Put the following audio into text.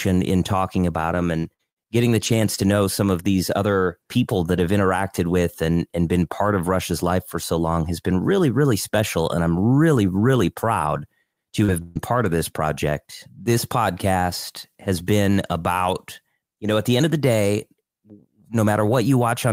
in talking about him and getting the chance to know some of these other people that have interacted with and, and been part of Rush's life for so long has been really, really special. And I'm really, really proud to have been part of this project. This podcast has been about, you know, at the end of the day, no matter what you watch on